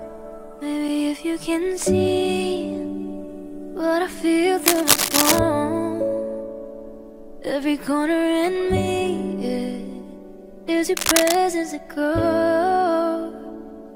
can see what I feel through my bones. Every corner in me, yeah, there's your presence that grows.